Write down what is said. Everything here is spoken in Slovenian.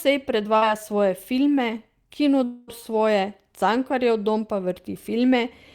predvaja svoje filme, Kinodvor svoje, Cankarjev dom pa vrti filme,